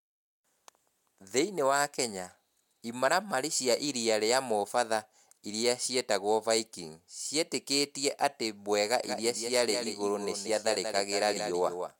Thĩinĩ wa Kenya, imaramari cia iria ria mũbatha iria cietagwo Vikings cietĩkĩtie atĩ mbwega iria ciarĩ igũrũ nĩ ciatharĩkagĩra riũa.